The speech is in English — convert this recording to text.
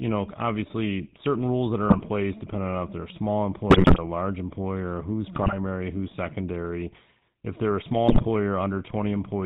you know, obviously certain rules that are in place depending on if they're a small employer, or a large employer, who's primary, who's secondary. If they're a small employer under 20